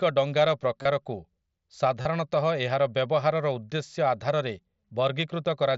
ଡଙ୍ଗା ର ପ୍ରକାରକୁ ସାଧାରଣତଃ ଏହାର ବ୍ୟବହାରର ଉଦ୍ଦେଶ୍ୟ ଆଧାରରେ ବର୍ଗୀକୃତ